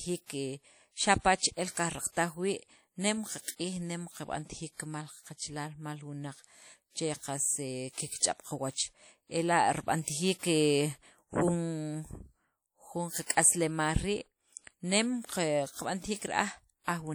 he xapa' che'el qajraqataj wii' nem qaq'iij, nem qab'antajiik kimal qachalaal rimal li wunaq che qas he kikch'ab' kiwach. Ela' rib'antajiik qak'aslemaal rii' nem qab'antajiik ra'aj aj